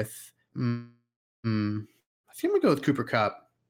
with. Hmm, think I'm gonna go with Cooper Kupp.